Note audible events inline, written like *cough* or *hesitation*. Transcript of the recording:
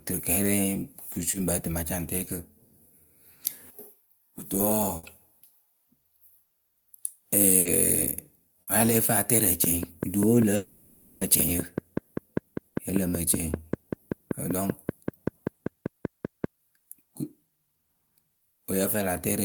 oturu kɛɛ rɛ susui ŋ pǝǝ tɨ ŋ pa ca ŋ tɛɛ kǝ. Kɨto wɔɔ, *hesitation* vǝ́ a la lɛ ǝ fǝ a tɛ rǝ ǝcǝŋ. Kɨto kǝ́ wǝ lǝǝ. ǝcǝŋyǝ, lǝ lǝǝmɨ ǝcǝŋyǝ Wǝ́ ǝ lǝ fɨ a la tɛɛ rǝ